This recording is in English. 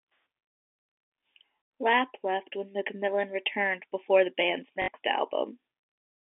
Lapp left when MacMillan returned before the band's next album.